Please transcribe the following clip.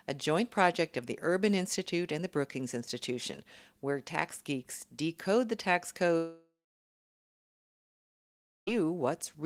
a joint project of the Urban Institute and the Brookings Institution, where tax geeks decode the tax code, you what's